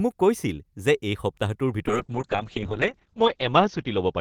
মোক কৈছিল যে এই সপ্তাহটোৰ ভিতৰত মোৰ কাম শেষ হ'লে মই এমাহ ছুটী ল’ব